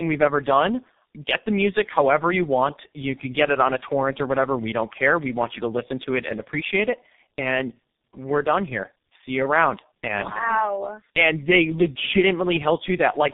we've ever done. Get the music however you want. You can get it on a torrent or whatever. We don't care. We want you to listen to it and appreciate it. And we're done here. See you around." And wow. And they legitimately held to that. Like